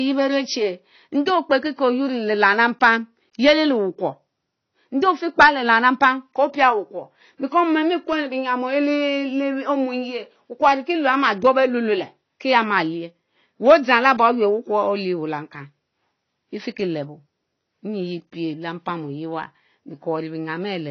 abiyeh beh mechi endeh okpe kiko oyuorr le lilan léé mpami yelli léé wuikworr endeh efikpa lilam léé mpam kopia wukkqorr because mom ami kwena binyian ohh ehh lee omuen yeah, bikwor amike lue aré mgi dworb allue luleh kie ahh ma leah wehh odzang laba oynel olieh welleh ankan efikileto enyi yea pie lebann oyie ɛwa bikworr aré binyan are lee